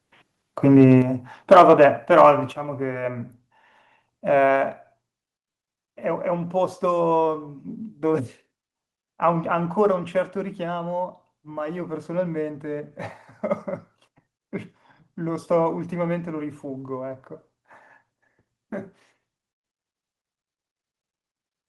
Quindi, però vabbè, però diciamo che mh, eh, è, è un posto dove ha, un- ha ancora un certo richiamo, ma io personalmente lo sto, ultimamente lo rifuggo, ecco.